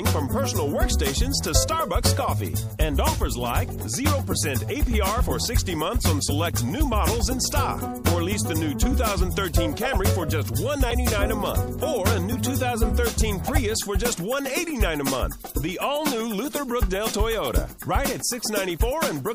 from personal workstations to Starbucks coffee. And offers like 0% APR for 60 months on select new models in stock. Or lease the new 2013 Camry for just $199 a month. Or a new 2013 Prius for just $189 a month. The all-new Luther Brookdale Toyota. Right at 694 on